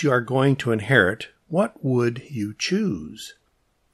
you are going to inherit, what would you choose?